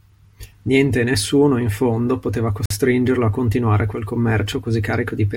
Niente e nessuno in fondo poteva costringerlo a continuare quel commercio così carico di